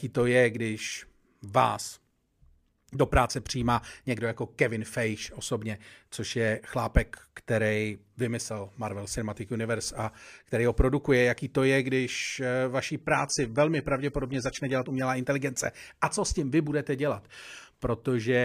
to je, když vás do práce přijímá někdo jako Kevin Feige osobně, což je chlápek, který vymyslel Marvel Cinematic Universe a který ho produkuje. Jaký to je, když eh, vaší práci velmi pravděpodobně začne dělat umělá inteligence? A co s tím vy budete dělat? Protože